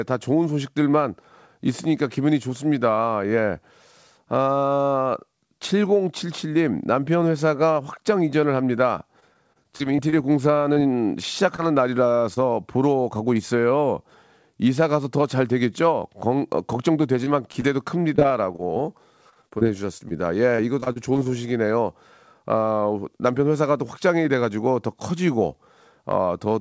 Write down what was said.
다 좋은 소식들만 있으니까 기분이 좋습니다. 예. 아, 7077님, 남편 회사가 확장 이전을 합니다. 지금 인테리어 공사는 시작하는 날이라서 보러 가고 있어요. 이사 가서 더 잘 되겠죠? 거, 어, 걱정도 되지만 기대도 큽니다라고 보내주셨습니다. 예, 이것도 아주 좋은 소식이네요. 아, 남편 회사가 또 확장이 돼가지고 더 커지고 어더또